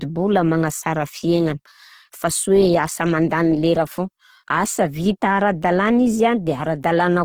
magnasara fiaignana fa sy hoe asa mandany lera foana, asa vita ara-dàlana izy a de ara-dàlana